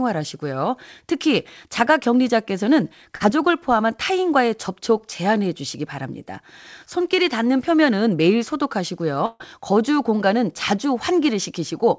생활하시고요. 특히 자가 격리자께서는 가족을 포함한 타인과의 접촉 제한해 주시기 바랍니다. 손길이 닿는 표면은 매일 소독하시고요. 거주 공간은 자주 환기를 시키시고